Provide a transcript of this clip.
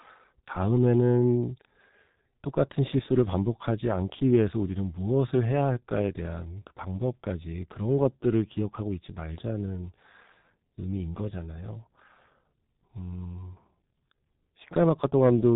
다음에는 똑같은 실수를 반복하지 않기 위해서 우리는 무엇을 해야 할까에 대한 그 방법까지 그런 것들을 기억하고 있지 말자는 의미인 거잖아요. 음, 신카이 마카토